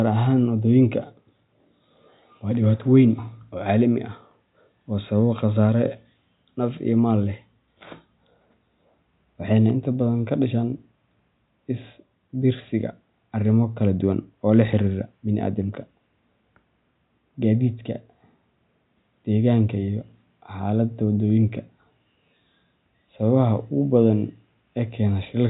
ahaan waddooyinka, waa dhibaato weyn oo caalami ah oo sababa khasaare naf iyo maal leh, waxayna inta badan ka dhashaan is biirsiga arrimo kala duwan oo la xiriira bini’aadamka, gaadiidka, deegaanka, iyo xaaladda waddooyinka. Sababaha ugu badan ee keena shilalka